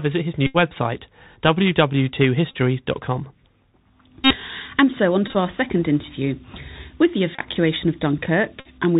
visit his new website, ww2history.com. And so on to our second interview. With the evacuation of Dunkirk and